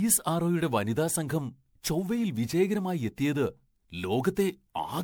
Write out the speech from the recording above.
S. R. ഒ.യുടെ വനിതാ സംഘം ചൊവ്വയിൽ വിജയകരമായി എത്തിയത് ലോകത്തെ